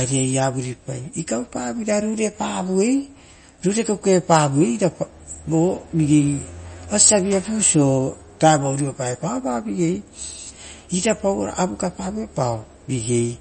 aria ora vuripai, ikaupavira rurepavoi rure kukuepavo vo vigei osio viapauso vutu uriopaepao vao vigei. Irapaoro avikapaviepao vo vigei